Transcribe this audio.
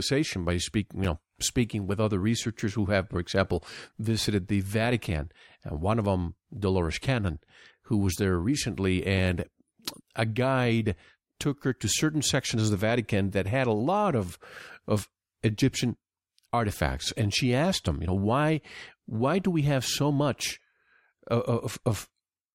realization by speaking you know speaking with other researchers who have, for example, visited the Vatican, and one of them Dolores Cannon, who was there recently, and a guide took her to certain sections of the Vatican that had a lot of of Egyptian artifacts. And she asked him, you know, why, why do we have so much of, of